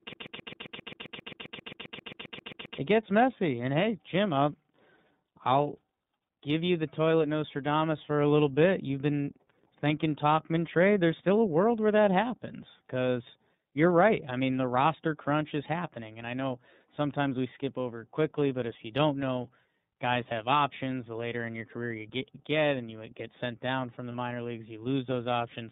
It gets messy. And hey, Jim, I'll I'll give you the toilet Nostradamus for a little bit. You've been thinking Tauchman trade, there's still a world where that happens because you're right. I mean, the roster crunch is happening. And I know sometimes we skip over quickly, but if you don't know, guys have options. The later in your career you get, get and you get sent down from the minor leagues, you lose those options.